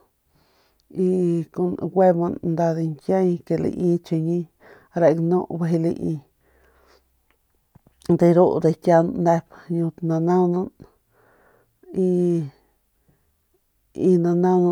naguemban nda diñkiay ke lai chiñi de re ganu ndujuy lai de ru de kian nep yut nanaunan y nanaunan